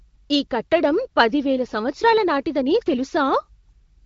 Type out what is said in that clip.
ఈ కట్టడం పదివేల సంవత్సరాల నాటిదని తెలుసా?